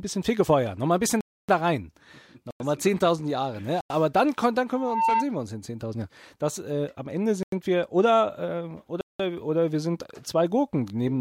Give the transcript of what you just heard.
bisschen Fegefeuer, nochmal ein bisschen da rein. Nochmal 10.000 Jahre, ne? Aber dann, dann können wir uns, dann sehen wir uns in 10.000 Jahren. Das, äh, am Ende sind wir, oder, äh, oder, oder wir sind zwei Gurken, die